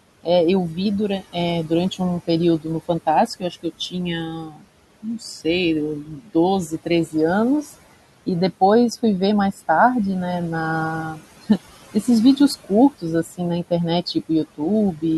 É, eu vi dura- é, durante um período no Fantástico, eu acho que eu tinha, não sei, 12, 13 anos, e depois fui ver mais tarde, né, na... nesses vídeos curtos, assim, na internet, tipo YouTube,